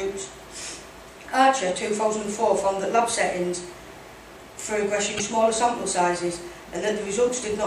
groups. Archer 2004 found that lab settings for aggression use smaller sample sizes and that the results did not